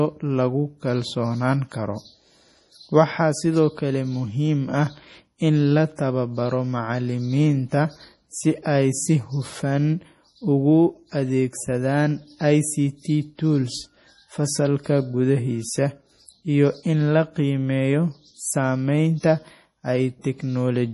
lagu kalsoonaan karo. Waxaa sidoo kale muhiim ah in la tababaro macallimiinta si ay si hufan ugu adeegsadaan ICT tools fasalka gudaahiisa, iyo in la qiimeeyo saameynta ay